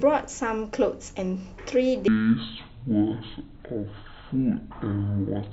brought some clothes and three days' worth of food and